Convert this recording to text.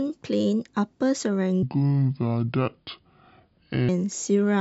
Plain Upper Serangoon Viaduct and Sireh